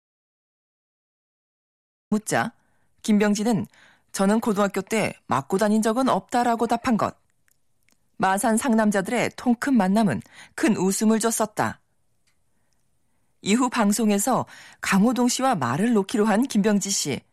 묻자 김병지는 저는 고등학교 때 맞고 다닌 적은 없다라고 답한 것. 마산 상남자들의 통 큰 만남은 큰 웃음을 줬었다. 이후 방송에서 강호동 씨와 말을 놓기로 한 김병지 씨.